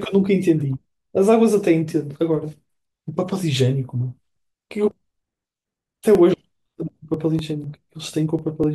que eu nunca entendi. As águas até entendo. Agora, o papel higiênico, mano. Que eu, até hoje, o papel higiênico. Eles têm com o papel